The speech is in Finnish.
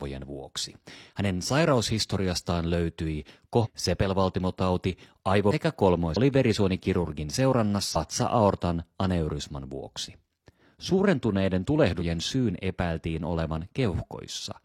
vuoksi. Hänen sairaushistoriastaan löytyi kohonnut sepelvaltimotauti, sekä kolmoishermosärky, oli verisuonikirurgin seurannassa vatsa-aortan aneurysman vuoksi. Suurentuneiden tulehdusarvojen syyn epäiltiin olevan keuhkoissa –